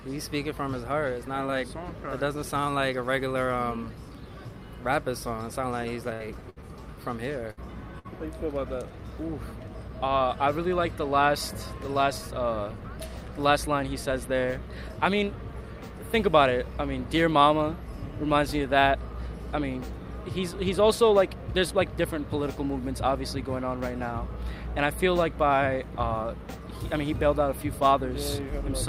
he's speaking from his heart it's not like it doesn't sound like a regular um rapper song it sounds like he's like from here how you feel about that Oof. Uh, I really like the last, the last, uh, the last line he says there. I mean, think about it. I mean, dear mama reminds me of that. I mean, he's he's also like there's like different political movements obviously going on right now, and I feel like by uh, he, I mean he bailed out a few fathers yeah, himself